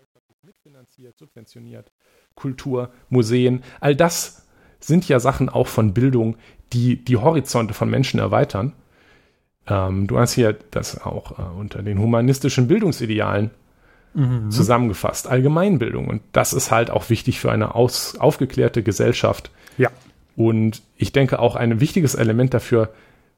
gesellschaftlich mitfinanziert, subventioniert, Kultur, Museen, all das sind ja Sachen auch von Bildung, die die Horizonte von Menschen erweitern. Ähm, du hast hier das auch äh, unter den humanistischen Bildungsidealen mhm. zusammengefasst, Allgemeinbildung. Und das ist halt auch wichtig für eine aus, aufgeklärte Gesellschaft. Ja. Und ich denke auch ein wichtiges Element dafür,